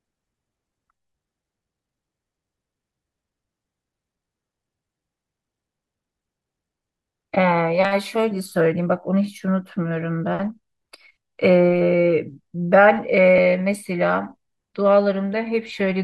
E, yani şöyle söyleyeyim bak onu hiç unutmuyorum ben. E, ben e, mesela dualarımda hep şöyle